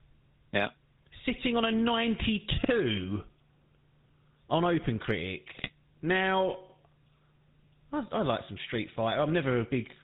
Yeah. Sitting on a 92 on Open Critic. Now, I, I, like some Street Fighter. I'm never a big